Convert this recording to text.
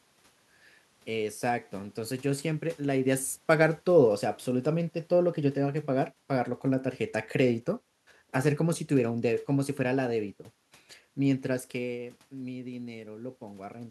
Exacto. Entonces, yo siempre, la idea es pagar todo, o sea, absolutamente todo lo que yo tenga que pagar, pagarlo con la tarjeta crédito, hacer como si tuviera un débito, como si fuera la débito, mientras que mi dinero lo pongo a